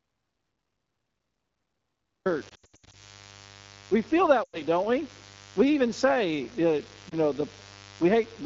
If church. We feel that don't we? We even say, uh, you know, the, we hate,